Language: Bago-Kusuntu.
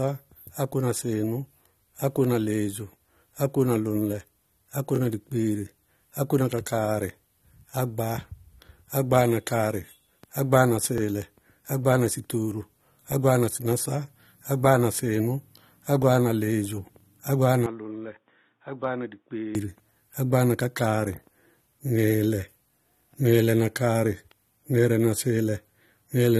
áko na sɩɩnʋ, áko na lɩɩdzʋ, áko na lʋŋlɛ, áko na dikpeere, áko na kákaarɩ, agbáa, agbáa na kaarɩ, agbáa na sɩɩlɛ, agbáa na sɩtooro, agbáa na sɩnásá, agbáa na sɩɩnʋ, agbáa na lɩɩdzʋ, agbáa na lʋŋlɛ, agbáa na dikpeere, agbáa na kákaarɩ, ŋɩɩlɛ, ŋɩɩlɛ na kaarɩ, ŋɩɩlɛ na sɩɩlɛ, ŋɩɩlɛ